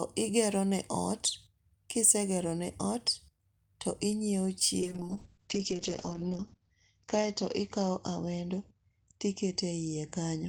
igerone ot kisegerone ot to inyewo chiemo tikete e odno kaeto ikawo awendo tikete e iye kanyo,